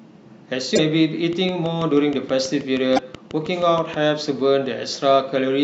as may be eating more during the festive period working out helps to burn the extra calories